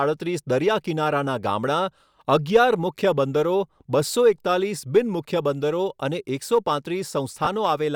સાડત્રીસ દરિયા કિનારાનાં ગામડાં, અગિયાર મુખ્ય બંદરો, બસો એકતાલીસ બિન મુખ્ય બંદરો અને એકસો પાંત્રીસ સંસ્થાનો આવેલાં